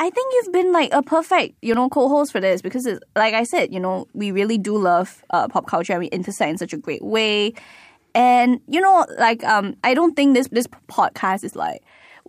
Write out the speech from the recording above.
I think you've been like a perfect, you know, co-host for this because it's like I said, you know, we really do love uh, pop culture and we intersect in such a great way. And you know, like um, I don't think this this podcast is like